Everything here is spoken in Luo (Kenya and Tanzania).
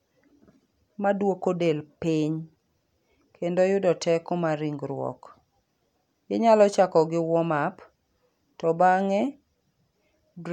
maduoko del piny kendo yudo teko mar ringruok .Inyalo chako gi warm up to bange